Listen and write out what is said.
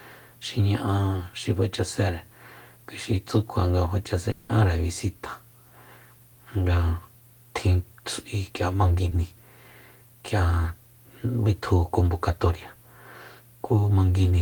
xi ña'a xi fachasere kuixi tsú kjua nga fachase ña'are visita nga tjin s'ui k'ia manguijni kjianga bitju konbokatoria ku manguijni